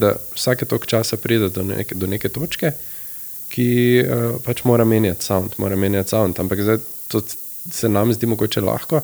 da vsake tok časa pride do neke, do neke točke, ki uh, pač mora menjati sound, mora menjati sound. Ampak zdaj to se nam zdi mogoče lahko.